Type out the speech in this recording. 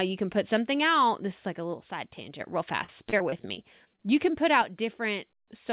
you can put something out. This is like a little side tangent, real fast. Bear with me. You can put out different social